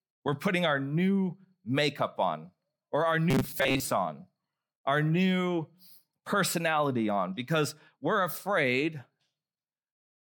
We're putting our new makeup on, or our new face on, our new personality on, because we're afraid